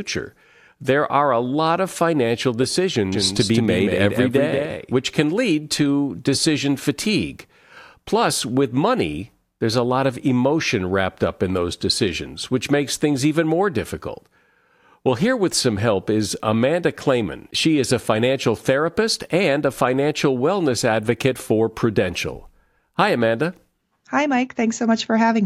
future. There are a lot of financial decisions to be made every day, which can lead to decision fatigue. Plus, with money, there's a lot of emotion wrapped up in those decisions, which makes things even more difficult. Well, here with some help is Amanda Clayman. She is a financial therapist and a financial wellness advocate for Prudential. Hi, Amanda. Hi, Mike. Thanks so much for having